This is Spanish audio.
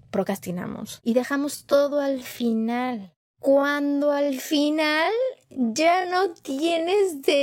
procrastinamos y dejamos todo al final. Cuando al final ya no tienes de